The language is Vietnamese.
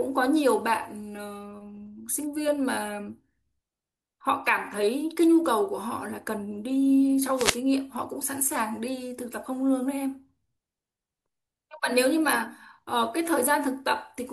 cũng có nhiều bạn ờ, sinh viên mà họ cảm thấy cái nhu cầu của họ là cần đi trau dồi kinh nghiệm họ cũng sẵn sàng đi thực tập không lương đấy em nhưng mà nếu như mà ờ, cái thời gian thực tập thì cũng